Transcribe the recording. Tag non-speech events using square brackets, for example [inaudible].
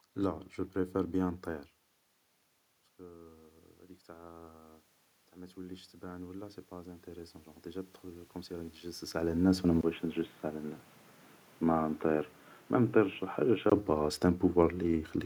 ﻿لا، جو بريفاري بيان نطير، بارسكو [hesitation] هاديك تاع [hesitation] ماتوليش تبان و لا، سي با انتيريسون، ديجا تدخل كومسي راك تجسس على الناس و انا منبغيش نجسس على الناس، سما نطير، مام نطير حجا شابة، سي تان بوفوار اللي يخليك